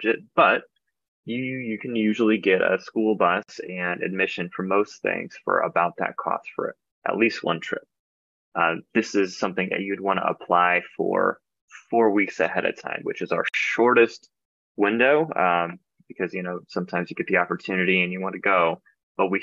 budget, but you you can usually get a school bus and admission for most things for about that cost for at least one trip. Uh, this is something that you'd want to apply for four weeks ahead of time, which is our shortest window um, because you know sometimes you get the opportunity and you want to go, but we